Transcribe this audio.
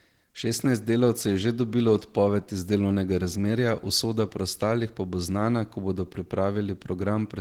Šestnajst delavcev je že dobilo odpoved iz delovnega razmerja, usoda preostalih pa bo znana, ko bodo pripravili program